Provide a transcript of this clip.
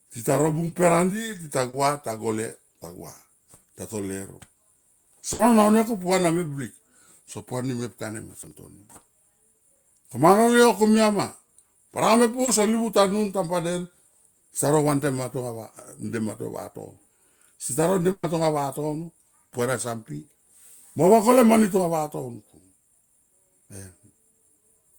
Tita ro bung pe andi tita gua ta gole ta gua i ta to leuro sa vanon au nia ko puana me blik so puani mepka nema son toni. Ko mana lol yo komia ma baranga mepur son livu tanun tam ba den sta ro vantem matonga vatono, seta ro nde manga tonga vatona puana son pi mo vagole mani tonga vatono ko em